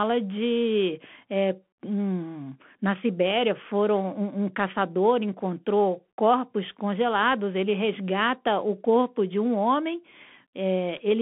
de é, um, na Sibéria foram um, um, caçador encontrou corpos congelados ele resgata o corpo de um homem é, ele